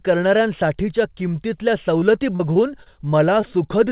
करणाऱ्यांसाठीच्या किंमतीतल्या सवलती बघून मला सुखद